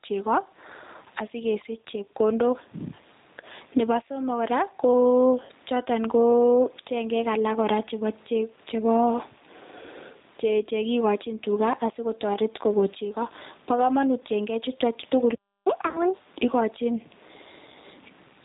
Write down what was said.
chegoo ii asikesiich chepkondook, nebo somok kora ko chotoon chengeek alaak kora chebo chekikachiin tugaah asikotaret kogoon chegoo, bo kamanut chengeek chutoon tugul amuun igochiinn